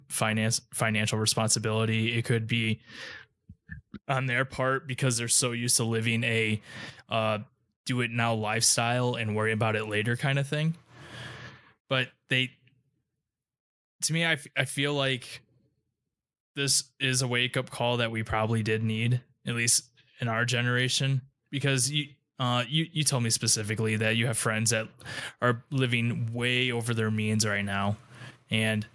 finance financial responsibility. It could be on their part because they're so used to living a uh, do it now lifestyle and worry about it later kind of thing. But they, to me, I, f- I feel like this is a wake up call that we probably did need, at least in our generation, because you, uh, you you told me specifically that you have friends that are living way over their means right now, and